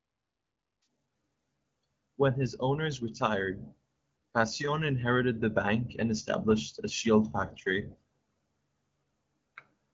When his owners retired, Pasion inherited the bank and established a shield factory.